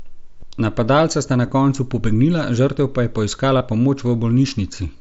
Napadalca sta na koncu pobegnila, žrtev pa je poiskala pomoč v bolnišnici.